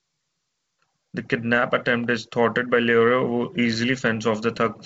The kidnap attempt is thwarted by Leroy who easily fends off the thugs.